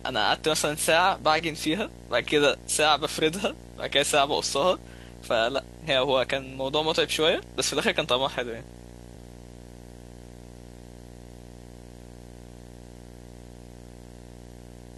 انا قعدت مثلا ساعه بعجن فيها بعد كده ساعه بفردها بعد كده ساعه بقصها فلا هي هو كان الموضوع متعب شويه بس في الاخر كان طعمها حلو يعني